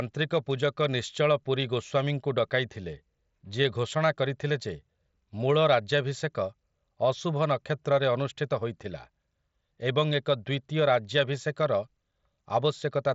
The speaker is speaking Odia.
ତାନ୍ତ୍ରିକ ପୂଜକ ନିଶ୍ଚଳ ପୁରୀ ଗୋସ୍ୱାମୀଙ୍କୁ ଡକାଇଥିଲେ, ଯିଏ ଘୋଷଣା କରିଥିଲେ ଯେ ମୂଳ ରାଜ୍ୟାଭିଷେକ ଅଶୁଭ ନକ୍ଷତ୍ରରେ ଅନୁଷ୍ଠିତ ହୋଇଥିଲା ଏବଂ ଏକ ଦ୍ୱିତୀୟ ରାଜ୍ୟାଭିଷେକର ଆବଶ୍ୟକତା